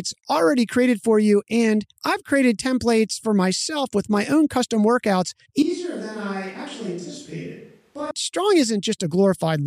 already created for you, and I've created templates for myself with my own custom workouts easier than I actually anticipated. But Strong isn't just a glorified